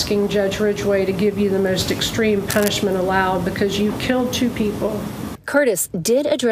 asking Judge Ridgeway to give you the most extreme punishment allowed because you killed two people Curtis did address